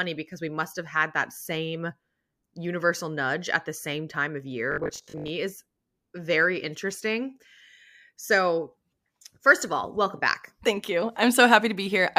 because we must have had that same universal nudge at the same time of year, which to me is very interesting. So First of all, welcome back. Thank you. I'm so happy to be here. I